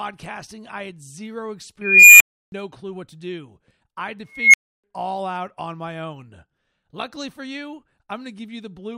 podcasting, I had zero experience no clue what to do. I had to all out on my own. Luckily for you, I'm going to give you the